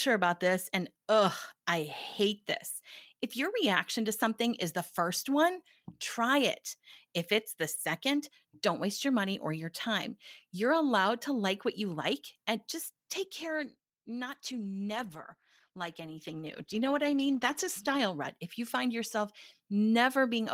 sure about this, and ugh, I hate this. If your reaction to something is the first one, try it. If it's the second, don't waste your money or your time. You're allowed to like what you like and just take care not to never like anything new. Do you know what I mean? That's a style rut. If you find yourself never being